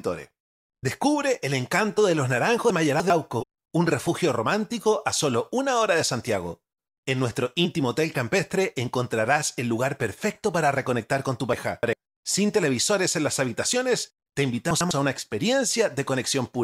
auditores. Descubre el encanto de los naranjos de Mayarauco, un refugio romántico a solo una hora de Santiago. En nuestro íntimo hotel campestre encontrarás el lugar perfecto para reconectar con tu pareja. Sin televisores en las habitaciones, te invitamos a una experiencia de conexión